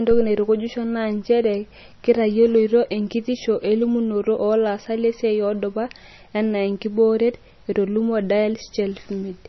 entoki natukujisho naa njere kitayoloito enkitisho elimunoto oo laasak lesiai oodupa enaa enkibooret," etolimuo Diale-Schellschmidt.